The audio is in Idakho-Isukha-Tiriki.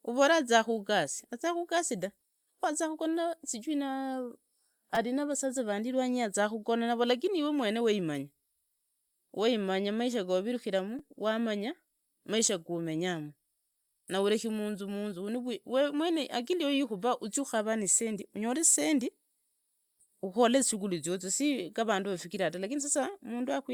lukuhusu yaani ari navasenza vandi iranyi yira aziza kugona nako lakini ive mwene waivanya waimanya maisha guwavirukiramu wananya maisha yumenyamu nareki mundu munzu akili yeyo iwe mwenye iyo ikuba uzie ukarane zisendi unyore zisendi ukhole zishughuli zizio si garandu vafikiria da lakini sasa mundu aku